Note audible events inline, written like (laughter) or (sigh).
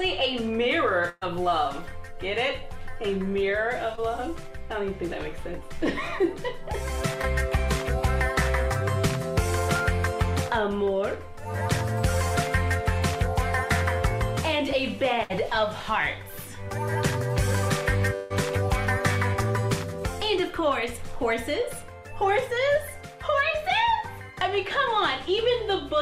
a mirror of love. Get it? a mirror of love. I don't even think that makes sense. (laughs) Amor. And a bed of hearts. And of course, horses, horses, horses! I mean, come on, even the